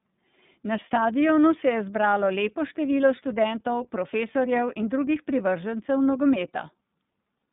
Na stadionu se je zbralo lepo število študentov, profesorjev in drugih privržencev nogometa.